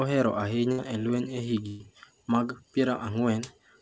ohero ahinya e lweny e higni mag 40